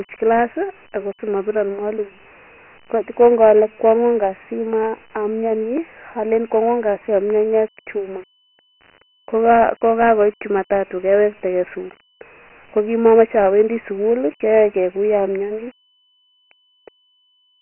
kilas ako simapira mwalimu. kot ko ng'ale kwangwan kasi ma amyani aleen kwangwan kasi amyani ak chumaa, ko ka ko ka koit chumatatu kewektekei sukul, kokimamache awendi sukul, kyayae kei kuya amyani.